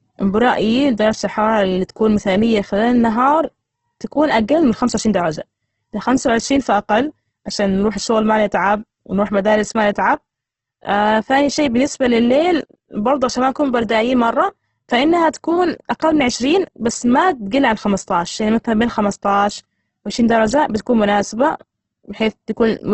برأيي درجة الحرارة اللي تكون مثالية خلال النهار تكون أجل من خمسة وعشرين درجة، من خمسة وعشرين فأقل عشان نروح الشغل ما نتعب ونروح مدارس ما نتعب، ثاني شي بالنسبة لليل برضه عشان ما أكون برداليين مرة فإنها تكون أقل من عشرين بس ما تجل عن خمسة عشر يعني مثلا بين خمسة عشر، وعشرين درجة بتكون مناسبة بحيث تكون